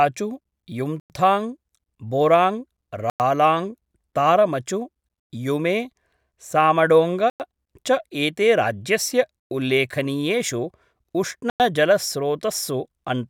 युम्थाङ्ग, बोराङ्ग, रालाङ्ग, तारमचु, युमे सामडोङ्ग च एते राज्यस्य उल्लेखनीयेषु उष्णजलस्रोतस्सु